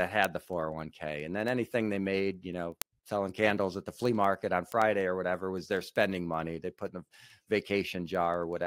had the 401k and then anything they made you know selling candles at the flea market on Friday or whatever was their spending money. They put in a vacation jar or